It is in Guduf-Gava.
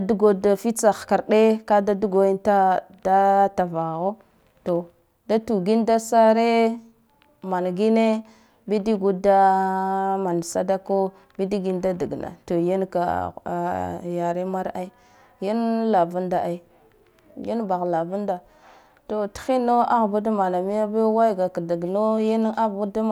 dugo da fitsa hqarde ka da dugo wi da vaha da tugin dad sare mangine bidigud da man sadako bidya ga da dagɓa to yan ka yare mar ai yan lavanda ai, yan bah lavanda, to thinna ahbad mana yan biyo way ka dagna yan avud da